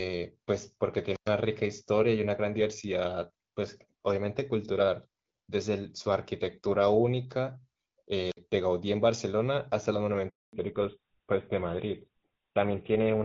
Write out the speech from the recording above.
eh, pues porque tiene una rica historia y una gran diversidad, pues obviamente cultural, desde el- su arquitectura única eh, de Gaudí en Barcelona hasta los monumentos históricos pues de Madrid. También tiene una